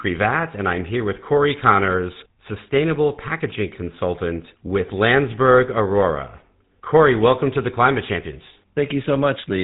Krivat, and I'm here with Cory Connors, Sustainable Packaging Consultant with Landsberg Orora. Cory, welcome to the Climate Champions. Thank you so much, Lee.